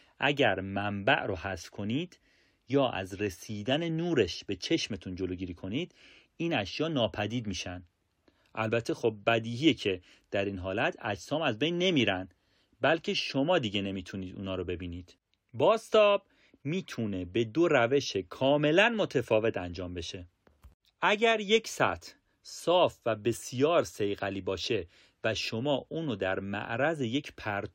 اگر منبع رو حذف کنید یا از رسیدن نورش به چشمتون جلوگیری کنید این اشیا ناپدید میشن البته خب بدیهیه که در این حالت اجسام از بین نمیرن بلکه شما دیگه نمیتونید اونا رو ببینید باستاب میتونه به دو روش کاملا متفاوت انجام بشه اگر یک سطح صاف و بسیار سیغلی باشه و شما اونو در معرض یک پرتو